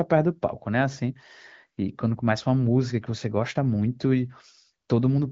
perto do palco, né? Assim, e quando começa uma música que você gosta muito e Todo mundo